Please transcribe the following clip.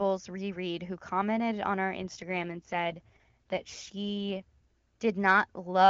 Gables reread who commented on our Instagram and said that she did not love